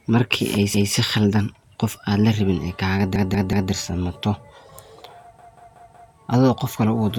marka qaab aan la rabin ay kaga dirsanto marka ay si khaldan qof aan la rabin ay kaga dirsanto adoo qof kale u waddo